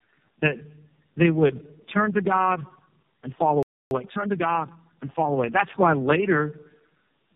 that they would turn to God and fall away, turn to God and fall away. That's why later